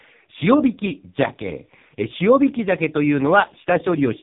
塩引き鮭。塩引き鮭というのは、下処理をし